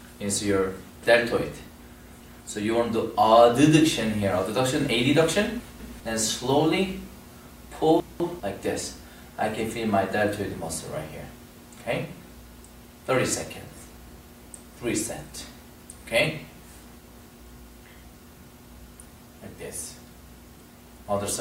is your deltoid so you want to do adduction here adduction a deduction then slowly pull like this I can feel my deltoid muscle right here okay 30 seconds reset okay other side